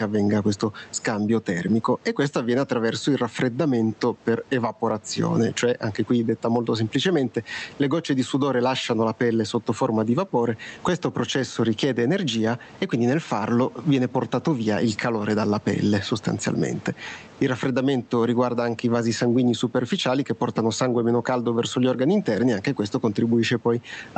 avvenga questo scambio termico e questo avviene attraverso il raffreddamento per evaporazione, cioè anche qui detta molto semplicemente, le gocce di sudore lasciano la pelle sotto forma di vapore, questo processo richiede energia e quindi nel farlo viene portato via il calore dalla pelle sostanzialmente. Il raffreddamento riguarda anche i vasi sanguigni superficiali che portano sangue meno caldo verso gli organi interni, e anche questo contribuisce poi